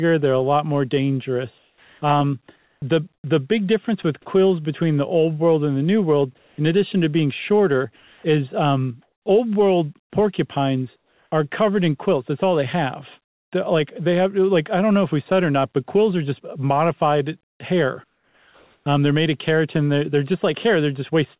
They're a lot more dangerous. Um, the the big difference with quills between the old world and the new world, in addition to being shorter, is um, old world porcupines are covered in quills. That's all they have. They're, like they have like I don't know if we said or not, but quills are just modified hair. Um, they're made of keratin. They're, they're just like hair. They're just way